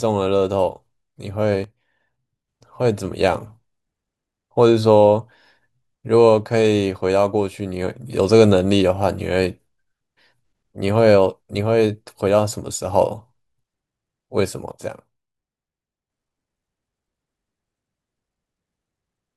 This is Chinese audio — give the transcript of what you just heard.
中了乐透，你会会怎么样？或者说，如果可以回到过去，你有有这个能力的话，你会你会有你会回到什么时候？为什么这样？